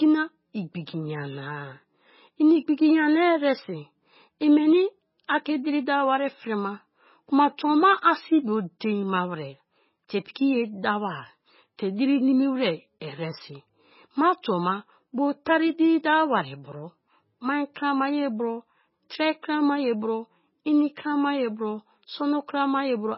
na igbiki n yana-a, ini igbiki nyana a eresi en meni a ki din dawo wari frima kma tuoma isibio dein ma were te pikiye dawa-e te diri nimi were eresi ma tuoma bo tari diri dawo wari bro, mai krama ye bro, tre krama ye bro, ini krama ye bro, sono krama ye bro,